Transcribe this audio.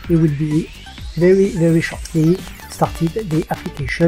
it will be very very shortly started the application